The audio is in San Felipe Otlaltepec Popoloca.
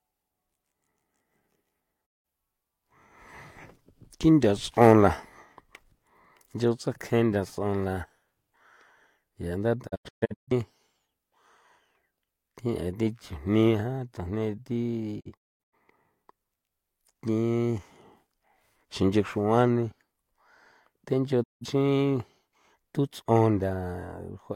Thi nda ts'on la ya tsakje nda ts'on la yaa nda taxre thi thi a thi chujni jan thajni thi thi xinche xruani thi ncho thaxin thu ts'on ntha